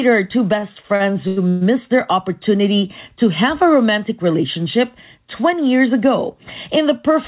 are two best friends who missed their opportunity to have a romantic relationship 20 years ago in the perfect